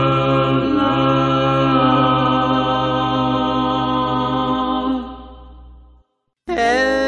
of love.